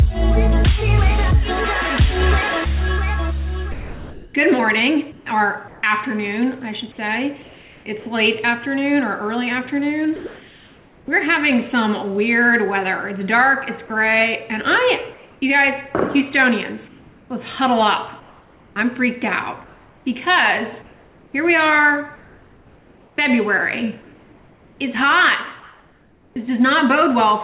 say. It's late afternoon or early afternoon. We're having some weird weather. It's dark, it's gray, and I, you guys, Houstonians, let's huddle up. I'm freaked out because here we are, February. It's hot. This does not bode well for